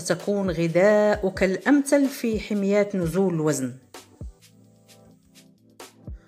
ستكون غذاؤك الامثل في حمايه نزول الوزن